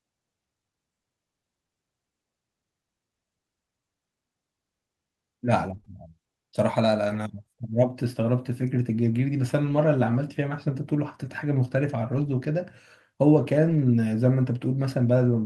لا لا بصراحة لا لا أنا استغربت استغربت فكرة الجرجير دي بس أنا المرة اللي عملت فيها محسن أنت بتقول له حطيت حاجة مختلفة على الرز وكده هو كان زي ما أنت بتقول مثلا بعد